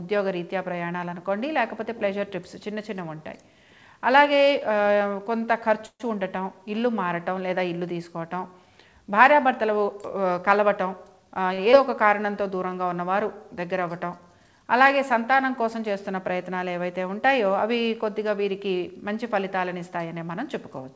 ఉద్యోగ రీత్యా ప్రయాణాలు అనుకోండి లేకపోతే ప్లెజర్ ట్రిప్స్ చిన్న చిన్నవి ఉంటాయి అలాగే కొంత ఖర్చు ఉండటం ఇల్లు మారటం లేదా ఇల్లు తీసుకోవటం భార్యాభర్తలు కలవటం ఏదో ఒక కారణంతో దూరంగా ఉన్నవారు దగ్గర అవ్వటం అలాగే సంతానం కోసం చేస్తున్న ప్రయత్నాలు ఏవైతే ఉంటాయో అవి కొద్దిగా వీరికి మంచి ఫలితాలను ఇస్తాయనే మనం చెప్పుకోవచ్చు